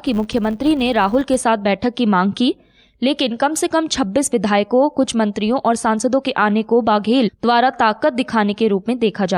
कि मुख्यमंत्री ने राहुल के साथ बैठक की मांग की लेकिन कम से कम 26 विधायकों कुछ मंत्रियों और सांसदों के आने को बाघेल द्वारा ताकत दिखाने के रूप में देखा जा